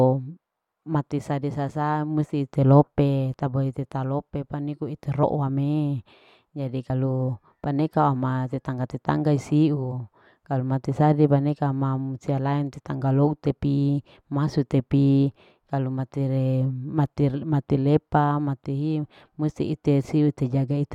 mati sadi sasa musti ite lope tabole ite talope paniko ite roua me jadi kalu paneka ama tetangga-tetangga isiu kalu mati sadi paneka amam sia lain tetangga lou te pi, maso te pi kalu mati re, mati mati lepa, mati hi musti ite siu ite jaga ite